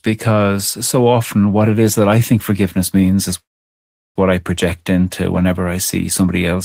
because so often what it is that I think forgiveness means is what I project into whenever I see somebody else write it